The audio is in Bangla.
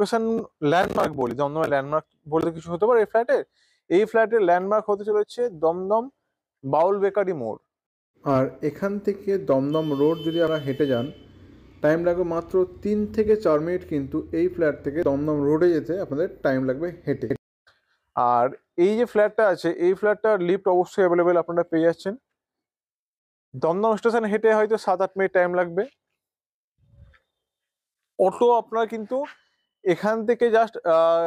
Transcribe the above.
লোকেশন ল্যান্ডমার্ক বলি দমদমের ল্যান্ডমার্ক বলতে কিছু হতে পারে এই ফ্ল্যাটের এই ফ্ল্যাটের ল্যান্ডমার্ক হতে চলেছে দমদম বাউল বেকারি মোড় আর এখান থেকে দমদম রোড যদি আপনারা হেঁটে যান টাইম লাগবে মাত্র তিন থেকে চার মিনিট কিন্তু এই ফ্ল্যাট থেকে দমদম রোডে যেতে আপনাদের টাইম লাগবে হেঁটে আর এই যে ফ্ল্যাটটা আছে এই ফ্ল্যাটটার লিফ্ট অবশ্যই অ্যাভেলেবেল আপনারা পেয়ে যাচ্ছেন দমদম স্টেশন হেঁটে হয়তো সাত আট মিনিট টাইম লাগবে অটো আপনার কিন্তু এখান থেকে জাস্ট